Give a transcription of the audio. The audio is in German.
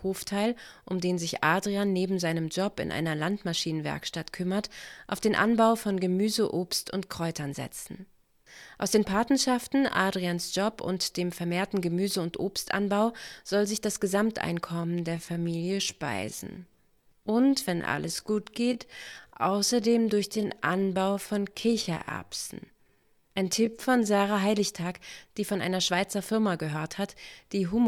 Hofteil, um den sich Adrian neben seinem Job in einer Landmaschinenwerkstatt kümmert, auf den Anbau von Gemüse, Obst und Kräutern setzen. Aus den Patenschaften, Adrians Job und dem vermehrten Gemüse- und Obstanbau soll sich das Gesamteinkommen der Familie speisen und, wenn alles gut geht, außerdem durch den Anbau von Kichererbsen. Ein Tipp von Sarah Heiligtag, die von einer Schweizer Firma gehört hat, die Humus